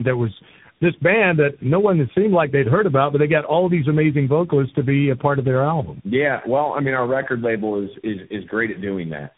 there was this band that no one seemed like they'd heard about, but they got all these amazing vocalists to be a part of their album. Yeah, well, I mean, our record label is is is great at doing that.